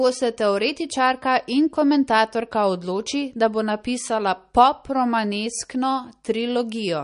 se teoretičarka in komentatorka odloči, da bo napisala pop romaneskno trilogijo?